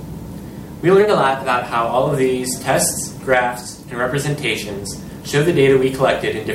We learned a lot about how all of these tests, graphs, and representations show the data we collected in